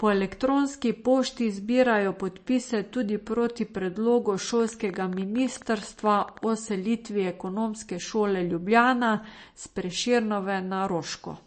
Po elektronski pošti zbirajo podpise tudi proti predlogu šolskega ministrstva o selitvi Ekonomske šole Ljubljana s Prešernove na Roško.